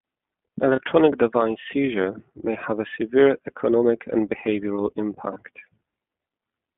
Electronic device seizure may have a severe economic and behavioral impact.